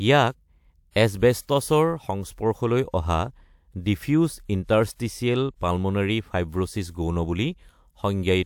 ইয়াক এচবেষ্টছৰ সংস্পৰ্শলৈ অহা ডিফিউজ ইণ্টাৰষ্টিচিয়েল পালমোনাৰী ফাইব্ৰোচিছ গৌণ বুলি সংজ্ঞায়িত